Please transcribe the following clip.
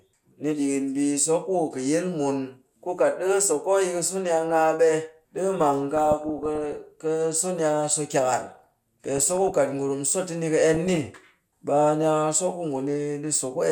ni ɗikin mbii so ku kɨ yil mun ku kat ɗika so, koo yi ka so ni a ŋaa ɓe ɗika mang kaaku ka-ka so ni a so kyakar. Pee so ku kat ngurum so ti ni kɨ en ni, ɓe a ni a so ku ngu ni ɗi so ku